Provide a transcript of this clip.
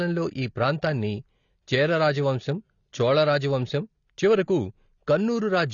కాలంలో ఈ ప్రాంతాన్ని చేర రాజవంశం, చోళ రాజవంశం, చివరకు కన్నూరు రాజ్యం